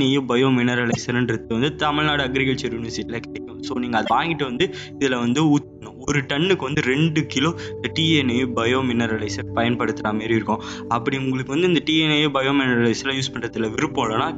bio மினரலைசர்ன்றது வந்து Tamil Nadu agriculture யூனிவர்சிட்டியில் கிடைக்கும் ஸோ நீங்கள் வாங்கிட்டு வந்து இதில் வந்து உத் ஒரு டன்னுக்கு வந்து ரெண்டு கிலோ டிஎன்ஏ பயோ மினரலைசர் பயன்படுத்துகிற மாரி இருக்கும் அப்படி உங்களுக்கு வந்து இந்த டிஎன்ஏ பயோ யூஸ் பண்ணுறதுல விருப்பம் இல்லைன்னா